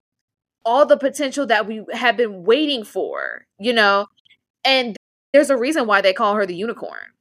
all the potential that we have been waiting for, you know. And there's a reason why they call her the unicorn.